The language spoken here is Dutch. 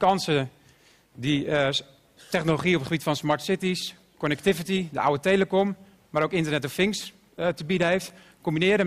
de kansen die eh, technologie op het gebied van smart cities, connectivity, de oude telecom, maar ook Internet of Things eh, te bieden heeft, combineren